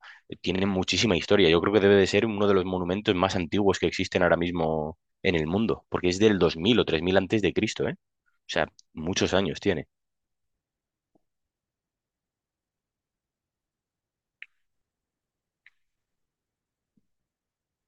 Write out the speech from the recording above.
tiene muchísima historia. Yo creo que debe de ser uno de los monumentos más antiguos que existen ahora mismo en el mundo, porque es del 2000 o 3000 antes de Cristo, ¿eh? O sea, muchos años tiene.